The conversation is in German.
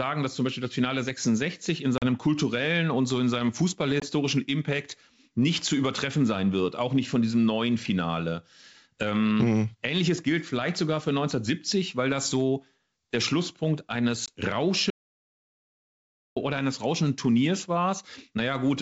sagen, dass zum Beispiel das Finale 66 in seinem kulturellen und so in seinem fußballhistorischen Impact nicht zu übertreffen sein wird, auch nicht von diesem neuen Finale. Ähm, mhm. Ähnliches gilt vielleicht sogar für 1970, weil das so der Schlusspunkt eines rauschenden oder eines rauschenden Turniers war. Naja gut,